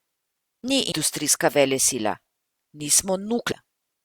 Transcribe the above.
Ni industrijska velesila, nismo nuklearna sila.